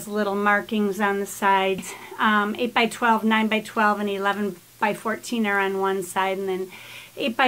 little markings on the sides. Um, 8 by 12, 9 by 12, and 11 by 14 are on one side. And then 8 by